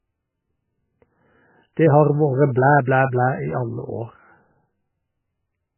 Det har vore blæ, blæ, blæ i alle år.